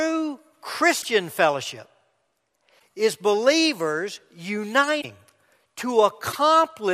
True Christian fellowship is believers uniting to accomplish